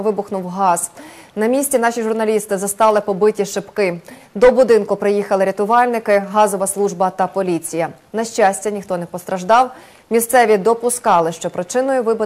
вибухнув газ. На місці наші журналісти застали побиті шибки. До будинку приїхали рятувальники, газова служба та поліція. На щастя, ніхто не постраждав. Місцеві допускали, що причиною вибитих